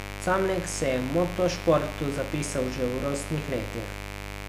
Camlek se je motošportu zapisal že v rosnih letih.